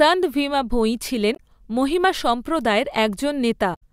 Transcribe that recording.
সন্ত ভীমা ভোঈ ছিলেন মহিমা সম্প্রদায়ের একজন নেতা।